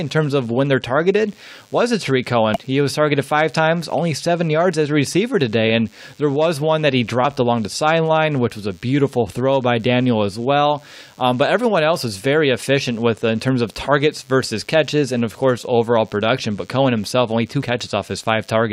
in terms of when they're targeted was a Tarik Cohen. He was targeted five times, only seven yards as a receiver today, and there was one that he dropped along the sideline, which was a beautiful throw by Daniel as well. Um, but everyone else was very efficient with uh, in terms of targets versus catches, and of course overall production. But Cohen himself only two catches off his five targets,